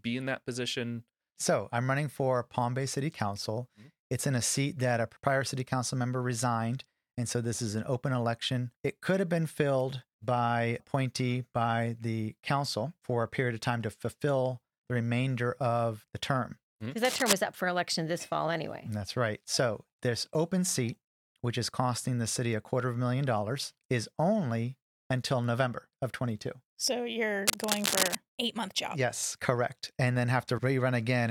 be in that position. So I'm running for Palm Bay City Council. Mm-hmm. It's in a seat that a prior city council member resigned. And so this is an open election. It could have been filled by appointee by the council for a period of time to fulfill the remainder of the term. Because mm-hmm. that term was up for election this fall anyway. And that's right. So this open seat, which is costing the city a quarter of a million dollars, is only until November of 22. So you're going for 8 month job. Yes, correct. And then have to rerun again